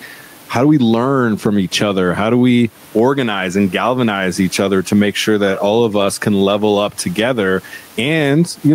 how do we learn from each other? How do we organize and galvanize each other to make sure that all of us can level up together and, you